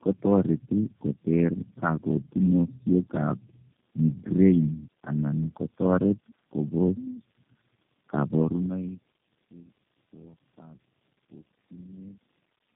kotoreti koter kakotunosiek ab migraine anan kotoret kobos kaborunoik chebokabokiyinet